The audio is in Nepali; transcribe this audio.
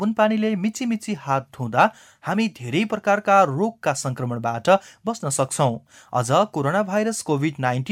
पानीले मिची मिची हात धुँदा हामी धेरै प्रकारका रोगका संक्रमणबाट बस्न सक्छौ अझ कोरोना भाइरस कोभिड नाइन्टिनको